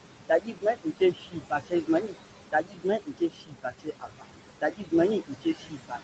Tagyi gbmanyi n chei shiba chei gbmanyi. Tagyi gbmanyi n chei shiba chei aba. Tagyi gbmanyi n chei shiba chei